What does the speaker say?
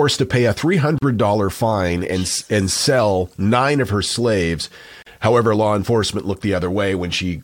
forced to pay a $300 fine and, and sell nine of her slaves. However, law enforcement looked the other way when she